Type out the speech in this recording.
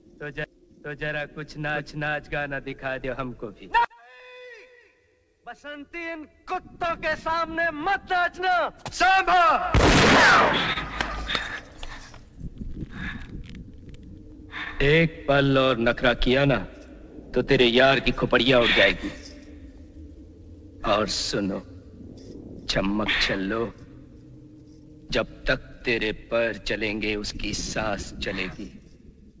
तो जरा तो जरा कुछ नाच नाच गाना दिखा दो हमको भी बसंती इन कुत्तों के सामने मत नाचना सांभा एक पल और नखरा किया ना तो तेरे यार की खोपड़िया उड़ जाएगी और सुनो चमक चलो जब तक तेरे पर चलेंगे उसकी सांस चलेगी